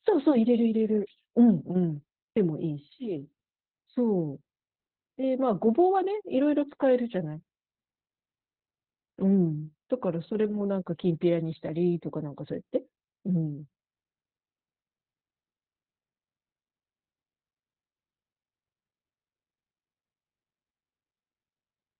そうそう、入れる入れる。うん、うん。でもいいし、そう。で、まあ、ごぼうはね、いろいろ使えるじゃない。うん。だから、それもなんか、きんぴらにしたりとかなんかそうやって。うん。